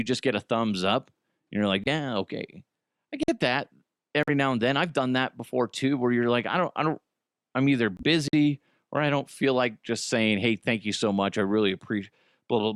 just get a thumbs up and you're like, yeah, okay. I get that every now and then. I've done that before too, where you're like, I don't, I don't, I'm either busy or I don't feel like just saying, hey, thank you so much. I really appreciate blah, blah,